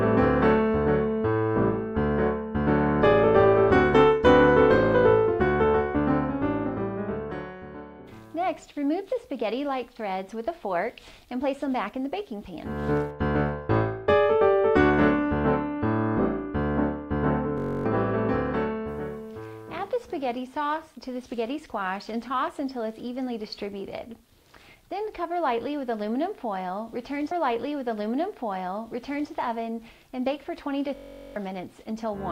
Next, remove the spaghetti-like threads with a fork and place them back in the baking pan. the spaghetti sauce to the spaghetti squash and toss until it's evenly distributed. Then cover lightly with aluminum foil, return to the oven, and bake for 20 to minutes until